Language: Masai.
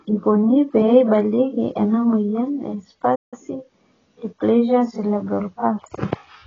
ikoni pee ebaki ena moyian e spastic diplegia cerebral palsy?